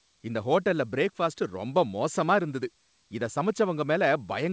இந்த ஹோட்டல்ல ப்ரேக்ஃபாஸ்ட் ரொம்ப மோசமா இருந்தது, இத சமைச்சவங்க மேல பயங்கர